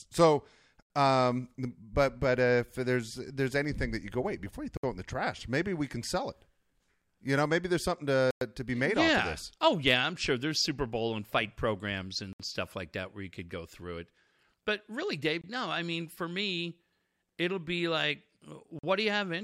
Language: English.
So. Um, but but if there's there's anything that you go wait before you throw it in the trash, maybe we can sell it. You know, maybe there's something to, to be made yeah. off of this. Oh yeah, I'm sure there's Super Bowl and fight programs and stuff like that where you could go through it. But really, Dave, no. I mean, for me, it'll be like, what do you have